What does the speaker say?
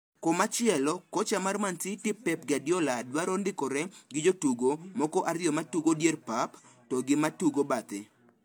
Komachielo kocha mar Man City Pep Guardiola duadro ndikore gi jotugo moko ariyo matugo dier pap to gi ma tugo bathe.